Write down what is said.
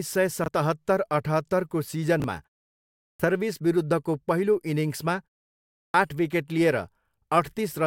सय सतहत्तर अठहत्तरको सिजनमा सर्भिस विरुद्धको पहिलो इनिङ्समा आठ विकेट लिएर अठतिस